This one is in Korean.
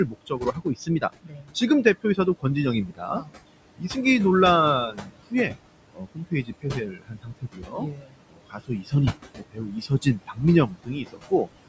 목적으로 하고 있습니다. 네. 지금 대표이사도 권진영입니다. 아. 이승기 논란 후에 어, 홈페이지 폐쇄를 한 상태고요. 예. 어, 가수 이선희, 뭐 배우 이서진, 박민영 등이 있었고